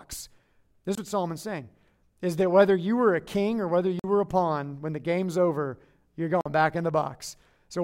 box. This is what Solomon's saying is that whether you were a king or whether you were a pawn, when the game's over, you're going back in the box. So